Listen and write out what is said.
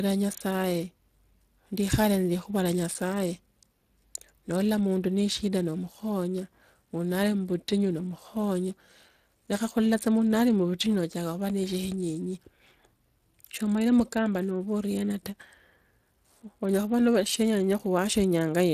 nyasaye ndikhale nzikhuha lia nyasaye nolola omundu nushinda noomukhonya uyo naali mubutinyu nomukhonya liekha khulola tsa mundu nali mbutinyu notsiaka khuba na lienyenye somanyile mukamba nobe oriena ta onyala khuba noli shienyanya khwoshio inyanga